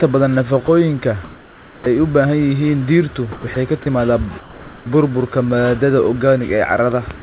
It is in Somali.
badan nafaqooyinka ay u baahan yihiin dhirtu waxay ka timaadaa burburka maadada organic ee carrada.